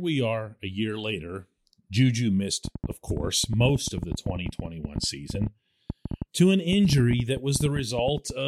we are a year later. Juju missed, of course, most of the 2021 season, to an injury that was the result